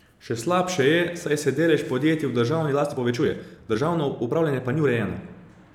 Še slabše je, saj se delež podjetij v državni lasti povečuje, državno upravljanje pa ni urejeno.